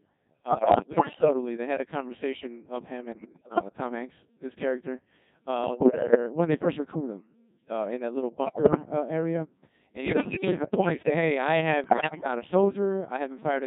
uh, very subtly. They had a conversation of him and uh, Tom Hanks, his character, uh, where when they first recruited him uh, in that little bunker uh, area. And yeah. he, he made it a point saying, "Hey, I have I'm not a soldier. I haven't fired a